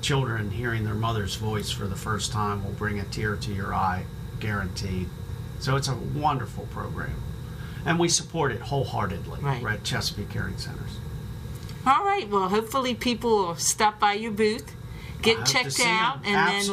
children hearing their mother's voice for the first time will bring a tear to your eye, guaranteed. So it's a wonderful program. And we support it wholeheartedly right. at Chesapeake Hearing Centers. All right. Well, hopefully people will stop by your booth, get checked out, them. and